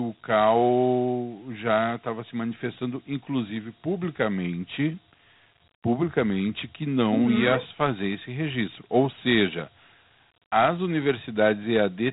o Cal já estava se manifestando, inclusive publicamente, publicamente que não uhum. ia fazer esse registro. Ou seja, as universidades EAD